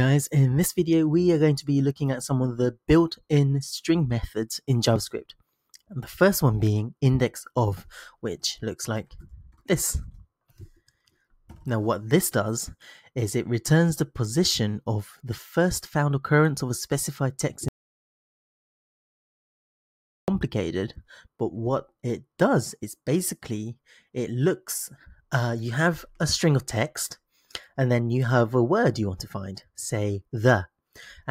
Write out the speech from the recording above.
guys, in this video we are going to be looking at some of the built-in string methods in JavaScript. And the first one being index of, which looks like this. Now what this does is it returns the position of the first found occurrence of a specified text complicated, but what it does is basically it looks, uh, you have a string of text and then you have a word you want to find, say the,